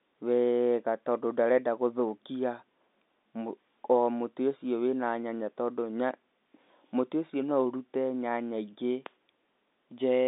wega, tondũ ndarenda gũthũkia o mũtĩ ũcio wĩna nyanya, tondũ mũtĩ ũcio no ũrute nyanya ingĩ